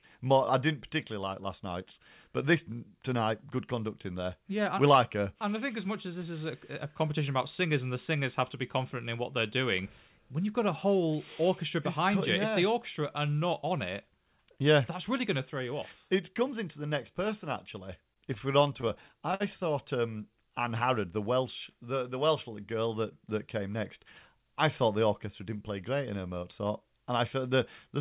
More, I didn't particularly like last night's, but this tonight, good conducting there. Yeah, and, we like her. And I think as much as this is a, a competition about singers, and the singers have to be confident in what they're doing, when you've got a whole orchestra behind t- you, yeah. if the orchestra are not on it, yeah, that's really going to throw you off. It comes into the next person actually. If we're on to her, I thought um, Angharad, the Welsh, the, the Welsh girl that, that came next, I thought the orchestra didn't play great in her Mozart, and I thought the the,